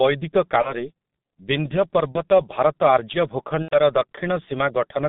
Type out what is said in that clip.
ବୈଦିକ କାଳରେ, ବିନ୍ଧ୍ୟ ପର୍ବତ ଭାରତ ଆର୍ଯ୍ୟ ଭୂଖଣ୍ଡର ଦକ୍ଷିଣ ସୀମା ଗଠନ